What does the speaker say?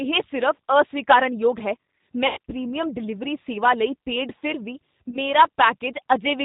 ਇਹ ਸਿਰਫ਼ ਅਸਵੀਕਾਰਨਯੋਗ ਹੈ! ਮੈਂ ਪ੍ਰੀਮੀਅਮ ਡਿਲੀਵਰੀ ਸੇਵਾ ਲਈ ਪੇਡ, ਫਿਰ ਵੀ ਮੇਰਾ ਪੈਕੇਜ ਅਜੇ ਵੀ